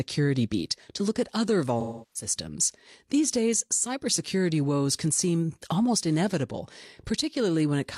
security beat to look at other vulnerable systems. These days, cybersecurity woes can seem almost inevitable, particularly when it